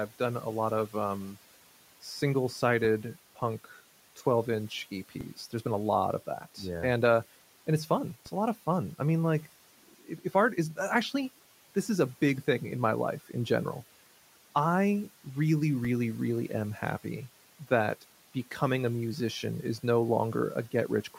I've done a lot of um, single sided punk 12 inch EPs. There's been a lot of that. Yeah. And, uh, and it's fun. It's a lot of fun. I mean, like, if, if art is actually, this is a big thing in my life in general. I really, really, really am happy that becoming a musician is no longer a get rich